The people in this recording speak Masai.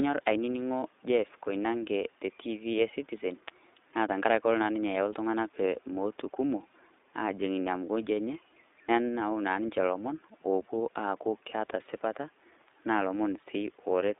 Kanyorr ainining'o Jeff Koinange tentiifi esitisen naa tengaraki kelo naa ninye ayau iltung'anak te wuejitin kumok aajing' Ina mugonji enye neyau naa ninche ilomon oopuo aaku keeta esipata naa lomon sii ooret